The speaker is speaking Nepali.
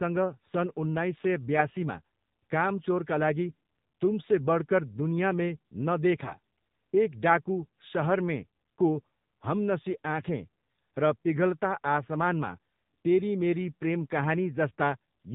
सन् उन्नाइस सय ब्यासीमा कामचोरका लागि 'तुमसे बढकर दुनिया मे न देखा', एक डाकु सहर मेको 'हमनसी आँखे' र पिघलता आसमानमा 'तेरी मेरी प्रेम कहानी' जस्ता